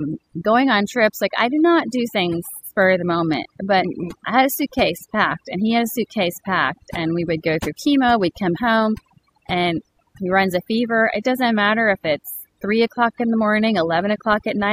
going on trips, like, I do not do things spur of the moment, but Mm-mm. I had a suitcase packed and he had a suitcase packed. And we would go through chemo, we'd come home and he runs a fever. It doesn't matter if it's three o'clock in the morning, 11 o'clock at night,